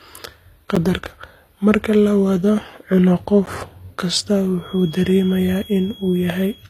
qadarka. Marka la wada cuno, qof kastaa wuxuu dareemayaa in uu yahay